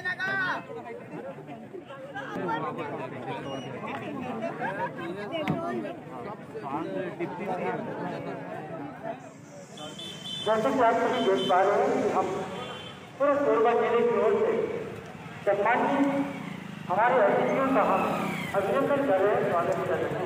जैसे कि आप सभी देख पा रहे हैं कि हम पूरे कोरबा जिले की ओर से सम्मान जी हमारे अतिथियों का हम अभिनंदन कर रहे हैं स्वागत कर रहे